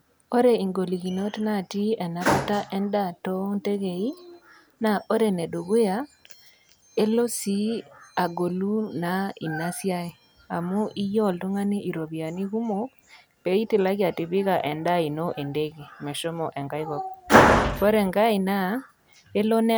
Ore ingolikinot natii enapata endaa too ndekei, naa ore enedukuya naa elo sii agolu ina siai amu iyeu oltung'ani iropiani kumok pee itilaki atipika endaa ino endeke meshomo engai kop. Ore engai naa elo